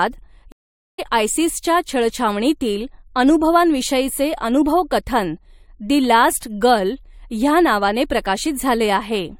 आयसिसच्या छळछावणीतील अनुभवांविषयीचे अनुभवकथन दि लास्ट गर्ल ह्या नावाने प्रकाशित झाले आहे.